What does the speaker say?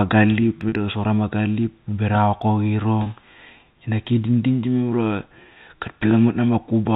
galip, me da qa so rama galip bevak qokoqirong. Nak e dandan di memar ive qat plang mani ama kubao